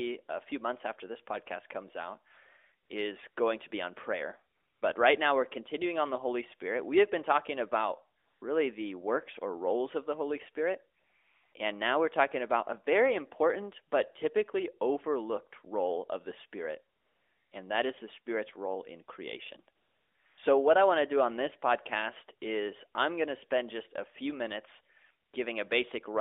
be a few months after this podcast comes out, is going to be on prayer. But right now, we're continuing on the Holy Spirit. We have been talking about really the works or roles of the Holy Spirit. And now we're talking about a very important but typically overlooked role of the Spirit, and that is the Spirit's role in creation. So, what I want to do on this podcast is I'm going to spend just a few minutes giving a basic